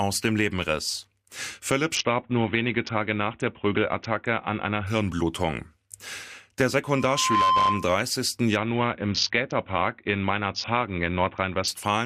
aus dem Leben riss. Philipp starb nur wenige Tage nach der Prügelattacke an einer Hirnblutung. Der Sekundarschüler war am 30. Januar im Skaterpark in Meinerzhagen in Nordrhein-Westfalen